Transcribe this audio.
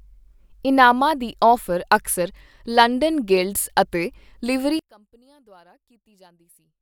ਇਨਾਮਾਂ ਦੀ ਔਫ਼ਰ ਅਕਸਰ London guilds ਅਤੇ ਲਿਵਰੀ ਕੰਪਨੀਆਂ ਦੁਆਰਾ ਕੀਤੀ ਜਾਂਦੀ ਸੀ।